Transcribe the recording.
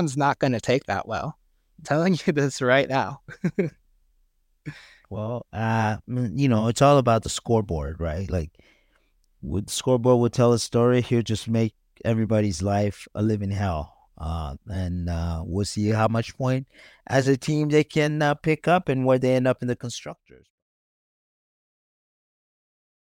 not going to take that well. I'm telling you this right now. well, uh, mm, you know, it's all about the scoreboard, right? Like, would scoreboard would tell a story here, just make everybody's life a living hell. Uh, and uh, we'll see how much point as a team they can uh, pick up and where they end up in the constructors. But and the decision will have to be made by the